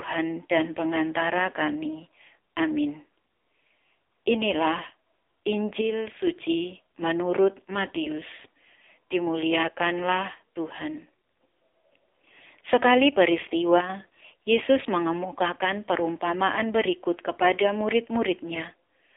Tuhan dan pengantara kami. Amin. Inilah Injil suci menurut Matius. Dimuliakanlah Tuhan. Sekali peristiwa, Yesus mengemukakan perumpamaan berikut kepada murid-muridnya.